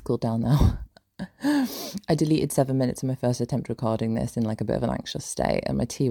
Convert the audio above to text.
cooled down now. I deleted seven minutes of my first attempt recording this in like a bit of an anxious state, and my tea